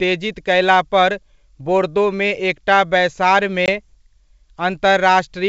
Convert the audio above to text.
उत्तेजित कयला पर बोर्दोमे एकटा बैसारमे अंतर्राष्ट्रीय